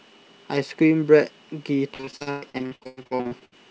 Ice Cream Bread Ghee Thosai and Gong Gong